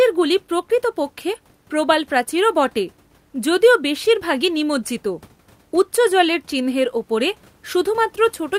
প্রাচীরগুলি প্রকৃতপক্ষে প্রবালপ্রাচীরও বটে, যদিও বেশিরভাগই নিমজ্জিত, উচ্চ জলের চিহ্নের ওপরে শুধুমাত্র ছোট